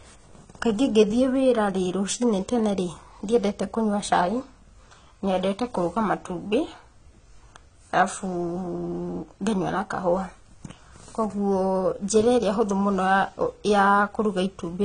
Kaingĩ ngĩthiĩ wĩra rĩ, rũcinĩ tene rĩ, ndiendete kũnyua cai, nyendete kũruga matumbĩ, arabu, nganyua na kahũwa, koguo njĩra ĩrĩa hũthũ mũno ya ya kũruga itũmbĩ